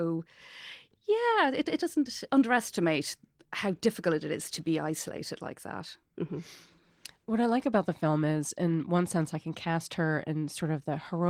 yeah, it, it doesn't underestimate how difficult it is to be isolated like that. Mm-hmm. What I like about the film is, in one sense, I can cast her in sort of the